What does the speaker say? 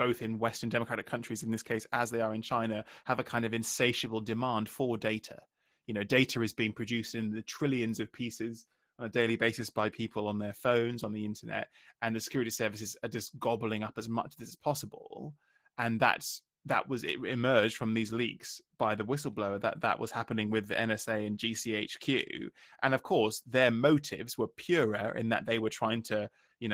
both in Western democratic countries, in this case, as they are in China, have a kind of insatiable demand for data. You know, data is being produced in the trillions of pieces on a daily basis by people on their phones, on the internet, and the security services are just gobbling up as much of this as possible. And that's that was it emerged from these leaks by the whistleblower that that was happening with the NSA and GCHQ. And of course, their motives were purer in that they were trying to, you